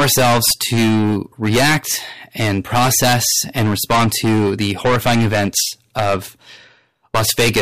ourselves to react and process and respond to the horrifying events of Las Vegas